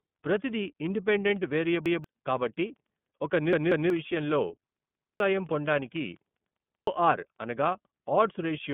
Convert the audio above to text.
ప్రతిది independent variable కాబట్టి ఒక నిర్దిష్ట విషయంలో ఊబకాయం పొండానికి ఓ ఆర్ అనగా ఆడ్స్ రేషియో